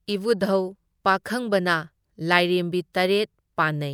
ꯏꯕꯨꯙꯧ ꯄꯥꯈꯪꯕꯅ ꯂꯥꯏꯔꯦꯝꯕꯤ ꯇꯔꯦꯠ ꯄꯥꯟꯅꯩ꯫